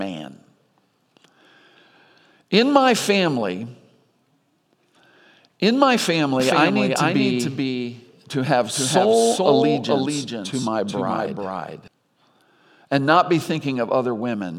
man. In my family, in my family, I need to be to have sole allegiance to my bride and not be thinking of other women,